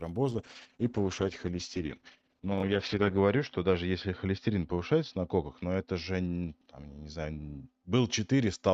травмы тромбозы и повышать холестерин. Но я всегда говорю, что даже если холестерин повышается на коках, но это же, там, не знаю, был 4, стал